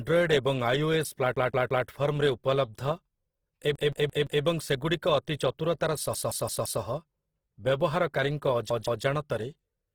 Android ଏବଂ iOS. ପ୍ଲାଟ୍‌ଫର୍ମରେ ଉପଲବ୍ଧ ଏବଂ ସେଗୁଡ଼ିକ ଅତି ଚତୁରତାର ସହ, ବ୍ୟବହାରକାରୀଙ୍କ ଅଜାଣତରେ,